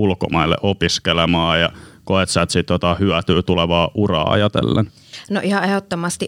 ulkomaille opiskelemaan ja koet sä, että siitä jotain tulevaa uraa ajatellen? No ihan ehdottomasti